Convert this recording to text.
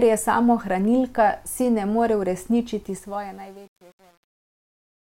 je samohranilka, si ne more uresničiti svoje največje želje.